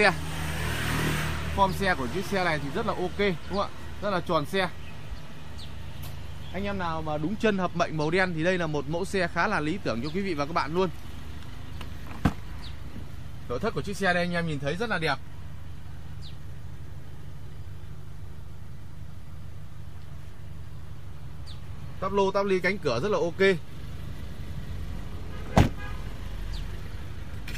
xe Form xe của chiếc xe này thì rất là ok đúng không ạ Rất là tròn xe anh em nào mà đúng chân hợp mệnh màu đen thì đây là một mẫu xe khá là lý tưởng cho quý vị và các bạn luôn Nội thất của chiếc xe đây anh em nhìn thấy rất là đẹp Tắp lô tắp ly cánh cửa rất là ok